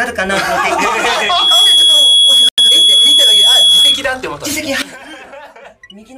あるかなと思って 今までちょっと押せなかったです見ただけであ自責だって思った自責はい 右